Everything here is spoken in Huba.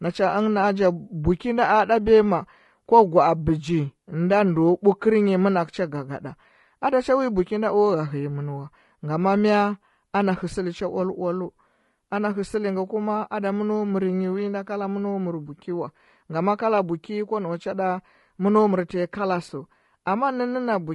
ma cho ɚngɚ na, a ja buki na a ɗa biyama kwa gwa a begi nda ndo ɓu kɚrnyi manakɚu cho gagaɗa ada cha wi buki na o hgea kɚ mɚn wa ngama mɚ ana hɚ sɚli cha oal oalu ana hesɚli ngɚ kuma ada mɚ no me nyi wi na kala mɚno mɚr buki wa nganie kala buki kwa naa cha nda mɚno mɚr tai kala sɚu sɚu amma nɚnnɚ na